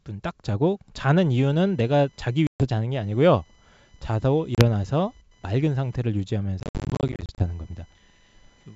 딱 자고 자는 이유는 내가 자기 자는 게 아니고요. 자서 일어나서 맑은 상태를 유지하면서 공부하기 위해서 자는 겁니다.